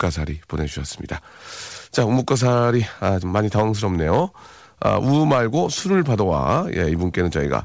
우뭇가사리 보내주셨습니다. 자, 우뭇가사리, 아, 좀 많이 당황스럽네요. 아, 우 말고 술을 받아와. 예, 이분께는 저희가